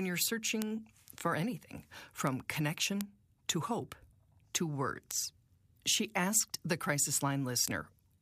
you're searching for anything from connection to hope to words. She asked the crisis line listener